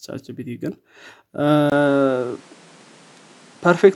ጂፒቲ ግን ፐርፌክት